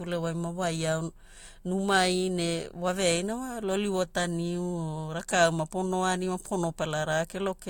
mawai ao, numai ne wave aina wa, loliwota miu oo nakau pono ani mapono pala ra kelokelo.